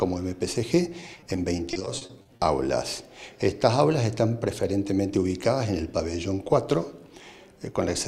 como MPCG en 22 aulas. Estas aulas están preferentemente ubicadas en el pabellón 4, eh, con la